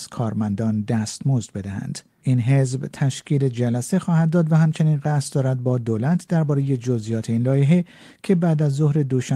کارمندان دستمزد بدهند. این حزب تشکیل جلسه خواهد داد و همچنین قصد دارد با دولت درباره جزئیات این لایحه که بعد از ظهر دوشنبه